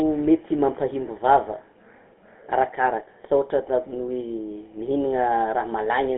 mety mampahimbo vava, arakaraka, asa ohatra ataon'ny hoe mihinana raha malagny